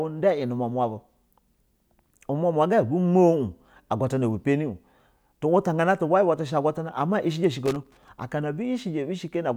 bishi ba da in nu muma bu, umomo ga a bu mu gun aglatana ubu pani tu hlutana ta bula yu ba i she aglata ama ishiji shikono akana abu ishiji abu she kani a